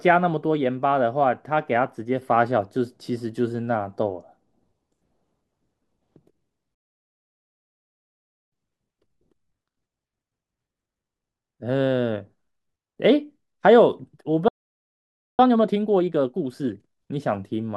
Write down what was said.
加那么多盐巴的话，它给它直接发酵，就是其实就是纳豆了。嗯，诶，还有，我不知道你有没有听过一个故事，你想听